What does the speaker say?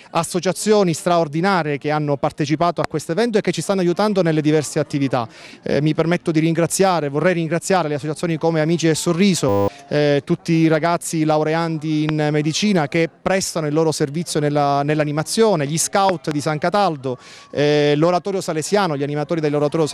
Associazioni straordinarie che hanno partecipato a questo evento e che ci stanno aiutando nelle diverse attività eh, mi permetto di ringraziare, vorrei ringraziare le associazioni come Amici e Sorriso, eh, tutti i ragazzi laureandi in medicina che prestano il loro servizio nell'animazione, nell gli scout di San Cataldo, eh, l'oratorio salesiano, gli animatori dell'oratorio